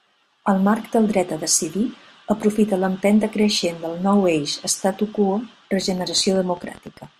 El marc del dret a decidir aprofita l'empenta creixent del nou eix statu quo-regeneració democràtica.